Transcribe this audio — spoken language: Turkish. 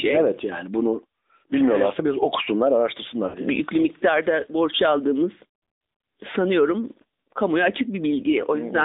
şey. Evet yani bunu bilmiyorlarsa evet. biraz okusunlar, araştırsınlar diye. Büyüklü miktarda borç aldığımız sanıyorum kamuya açık bir bilgi. O yüzden